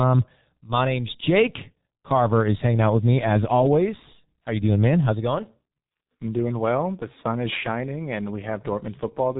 My name's Jake. Carver is hanging out with me as always. How you doing, man? How's it going? I'm doing well. The sun is shining and we have Dortmund football